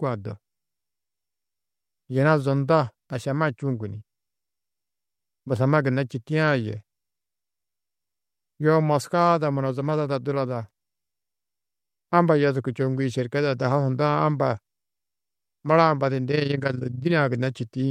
du yuna zunda asama čûuŋgu ni, busamma gunna čîtiã yê, yoo moska-ã ada munozamada ada dunoda, amba yodurku čoŋgî, šêrikada dahu hundaã amba mura ambadindîe yiŋgaldu dîne-ã gunna čîtĩ